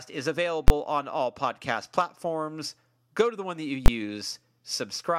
is available on all podcast platforms. Go to the one that you use, subscribe,